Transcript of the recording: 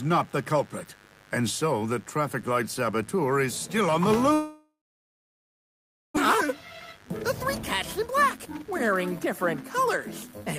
not the culprit. And so the traffic light saboteur is still on the loose. up! The three cats in black, wearing different colors.